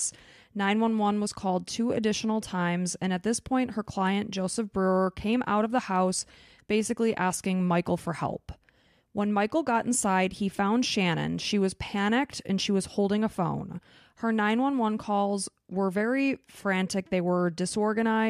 911 was called two additional times, and at this point her client Joseph Brewer came out of the house basically asking Michael for help. When Michael got inside, he found Shannan. She was panicked and she was holding a phone. Her 911 calls were very frantic, they were disorganized.